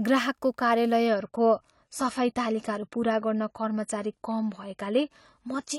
ग्राहकको कार्यालयहरूको सफाई तालिकाहरू पुरा गर्न कर्मचारी कम भएकाले म